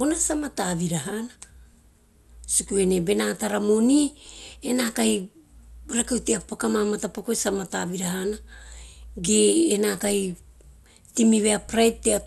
bona sa mata vira hana suku venei bena tara moni, ena kahi, rakeu tea paku ama matapaku vai sa mata vira hana ge ena kahi tei me ve a pride tea